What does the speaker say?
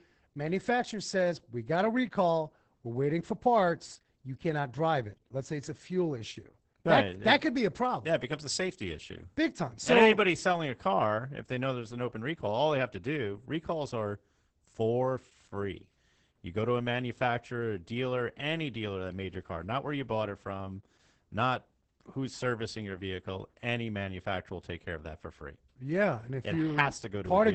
manufacturer says we got a recall, we're waiting for parts, you cannot drive it. Let's say it's a fuel issue. That, that could be a problem. Yeah, it becomes a safety issue. Big time. So and anybody selling a car, if they know there's an open recall, all they have to do, recalls are for free. You go to a manufacturer, a dealer, any dealer that made your car, not where you bought it from, not who's servicing your vehicle, any manufacturer will take care of that for free. Yeah, and if it you has to go to part of